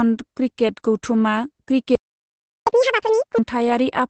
cricket गौथुमा क्रिकेटनि हाबाफोरनि खुंथायारि